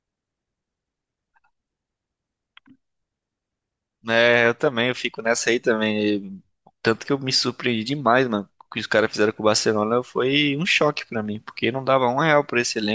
É, eu também, eu fico nessa aí também. Tanto que eu me surpreendi demais, mano. O que os caras fizeram com o Barcelona foi um choque pra mim, porque não dava um real por esse